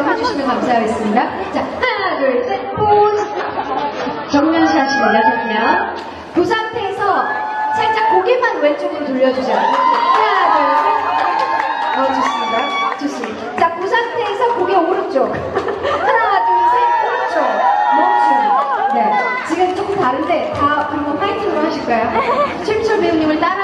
해주시면 감사하겠습니다. 자, 하나, 둘, 셋, 포즈. 정면샷이고요, 정면. 그 상태에서 살짝 고개만 왼쪽으로 돌려주세요. 좋습니다. 좋습니다. 자, 그 상태에서 고개 오른쪽. 하나, 둘, 셋, 오른쪽. 그렇죠. 멈춤. 네. 지금 조금 다른데, 다, 그러면 파이팅으로 하실까요? 최민철 배우님을 따라